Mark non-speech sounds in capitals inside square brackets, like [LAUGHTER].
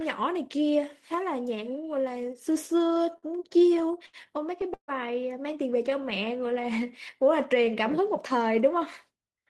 nhỏ này kia khá là nhạc cũng gọi là xưa xưa cũng chiêu ôi mấy cái bài mang tiền về cho mẹ gọi là [LAUGHS] cũng là truyền cảm hứng một thời đúng không